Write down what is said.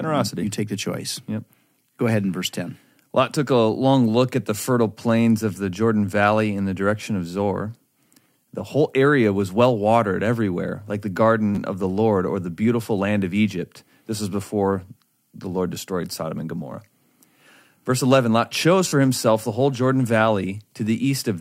Generosity. You take the choice. Yep. Go ahead in verse 10. Lot took a long look at the fertile plains of the Jordan Valley in the direction of Zoar. The whole area was well watered everywhere, like the garden of the Lord or the beautiful land of Egypt. This was before the Lord destroyed Sodom and Gomorrah. Verse 11 Lot chose for himself the whole Jordan Valley to the east of